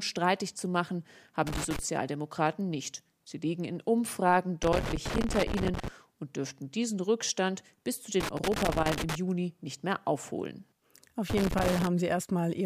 streitig zu machen, haben die Sozialdemokraten nicht. Sie liegen in Umfragen deutlich hinter ihnen und dürften diesen Rückstand bis zu den Europawahlen im Juni nicht mehr aufholen. Auf jeden Fall haben sie erstmal